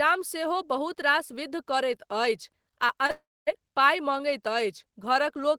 हजाम सेहो बहुत रास विध करैत अछि आ पाइ मँगैत अछि घरक